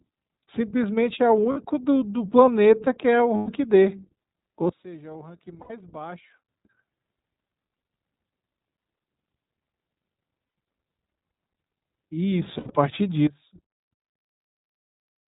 simplesmente é o único do, do planeta que é o rank D, ou seja, é o rank mais baixo. Isso, a partir disso.